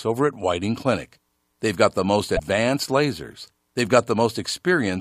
over at Whiting Clinic. They've got the most advanced lasers, they've got the most experience,